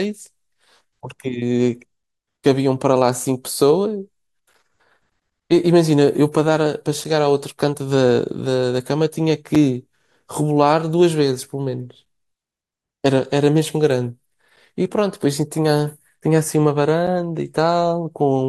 porque cabiam para lá cinco pessoas. I- imagina, eu para dar a- para chegar ao outro canto da, da, da cama tinha que rebolar duas vezes, pelo menos. Era, era mesmo grande. E pronto, depois a gente tinha, tinha assim uma varanda e tal, com